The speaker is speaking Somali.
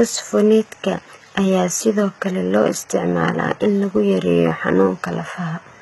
'bifosphonateska' ayaa sidoo kale loo isticmaalaa in lagu yareeyo xanuunka lafaha.